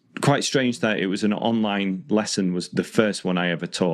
quite strange that it was an online lesson was the first one I ever taught.